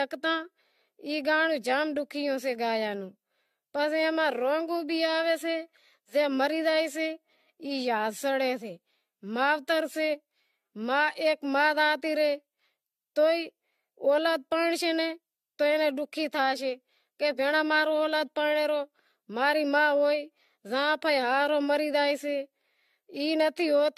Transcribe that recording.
ہکتاں ای گانڑو جام ڈوکھیو سے گایا نوں، پسے رونڑ بھی آئیسے مائتر سے ایک ما زاتی رئے تو ئی اولاد پرنڑشے تو اینا ڈوکھی تھائیسے کہ بھنڑاں ماں رو اولاد پرنڑے رو ماں ری ما ہوئی تو ای نتھی ہوتا